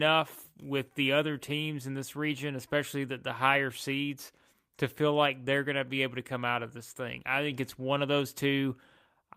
enough with the other teams in this region, especially the, the higher seeds, to feel like they're going to be able to come out of this thing. I think it's one of those two.